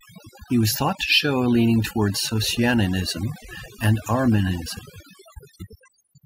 He was thought to show a leaning towards Socinianism and Arminianism.